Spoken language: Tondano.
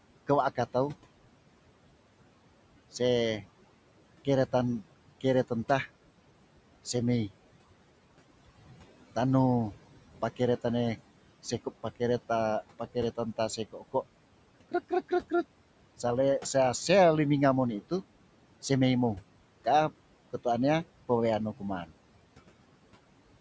kewaa ka teu se keretan kerten tah se mei tanu pakeretane sekup pakereta pakereten ta se ko'ko' krek krek krek krek sale sea sea liminga mo nitu se meimo kaa ketua nea peweano kuman